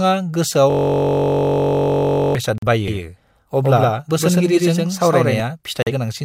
गोसोआव बेसाद बायो, अब्ला बोसोनगिरिजों सावरायनाया फिथाइ गोनांसिन